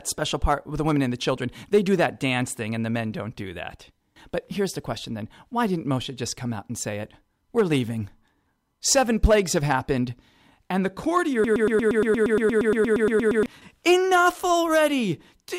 special part with the women and the children. They do that dance thing, and the men don't do that." But here's the question then why didn't Moshe just come out and say it? We're leaving. Seven plagues have happened. And the courtiers enough already!